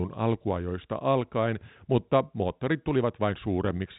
alkuajoista alkaen, mutta moottorit tulivat vain suuremmiksi